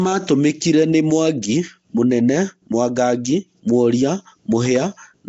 matũmĩkire nĩ: Mwangi, Mũnene, Mwangangi, Mworia, Mũhia